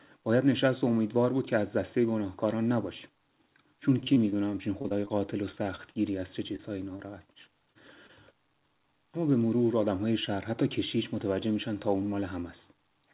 باید نشست و امیدوار بود که از دسته گناهکاران نباشیم چون کی میدونم چین خدای قاتل و سختگیری از چه چیزهایی ناراحت میشه اما به مرور آدم های شهر حتی کشیش متوجه میشن تا اون مال هم است